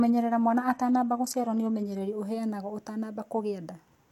Kũmenyerera mwana atanamba gũciarwo nĩ umenyereri ũheanagwo ũtanamba kũgia nda.